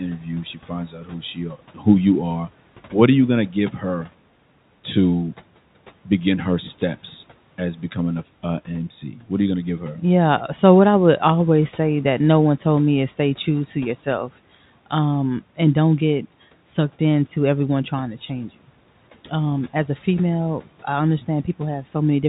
interview. She finds out who she who you are. What are you going to give her to begin her steps as becoming a, a MC? What are you going to give her? Yeah. So what I would always say that no one told me is stay true to yourself, um, and don't get sucked into everyone trying to change you um, as a female, I understand people have so many